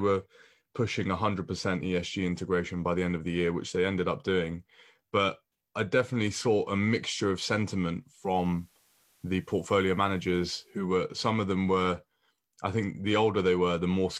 were pushing 100% ESG integration by the end of the year, which they ended up doing. But I definitely saw a mixture of sentiment from the portfolio managers who were, some of them were, I think the older they were, the more